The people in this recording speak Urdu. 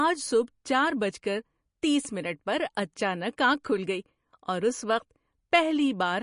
آج صبح چار بج کر تیس منٹ پر اچانک آنکھ کھل گئی اور اس وقت پہلی بار